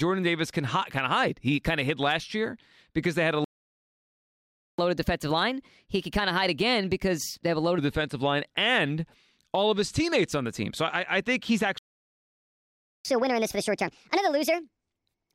Jordan Davis can hi- kind of hide. He kind of hid last year because they had a loaded defensive line. He could kind of hide again because they have a loaded defensive line and all of his teammates on the team. So I, I think he's actually a winner in this for the short term. Another loser